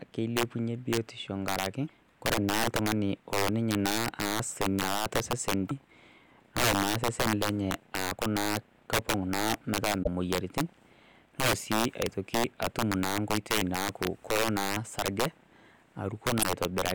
kilepunyie biotisho nkaraki lore naa iltung'ani olo ninye naa aas enia laata esesen nolo naa sesen lenye naa aaku naa kopong naa metaa imoyiaritin nolo sii aieteki atum naa nkoitei naaku kolo naa sarge aruko aitobiraki